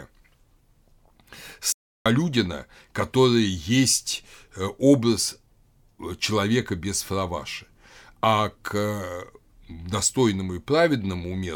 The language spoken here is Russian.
страхолюдина, которая есть Э, образ э, человека без фраваши. А к э, достойному и праведному